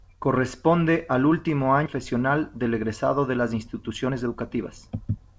Corresponde al último año profesional del egresado de las instituciones educativas.